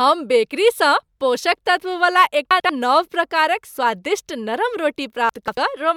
हम बेकरीसँ पोषक तत्ववला एकटा नव प्रकारक स्वादिष्ट नरम रोटी प्राप्त कऽ